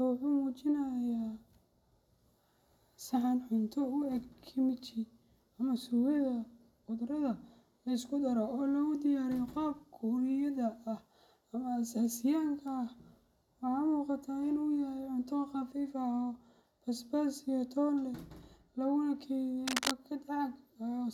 wuxuu muujinayaa saxan cunto u eg kimchi ama suugada khudradda la isku daro ee lagu diyaariyo qaab Kuuriyada ah ama Aasiyaanka ah. Waxaa muuqata in uu yahay cunto khafiif ah oo basbaas iyo toon leh, laguna kaydiyay baakad caag ah oo